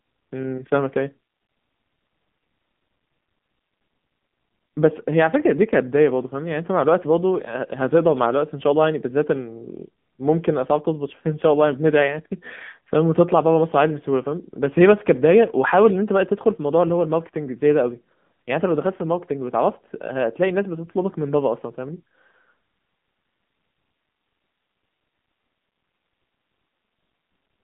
مم، فاهمك أيوة. بس هي على فكره دي كبدايه برضه فاهمني يعني انت مع الوقت برضه آه، هتقدر مع الوقت ان شاء الله يعني بالذات ان ممكن اسعار تظبط شويه ان شاء الله يعني بندعي يعني فاهم وتطلع بره مصر عادي بسهوله فاهم بس هي بس كبدايه وحاول ان انت بقى تدخل في موضوع اللي هو الماركتنج زي ده قوي يعني انت لو دخلت في الماركتنج واتعرفت هتلاقي الناس بتطلبك من بره اصلا فاهمني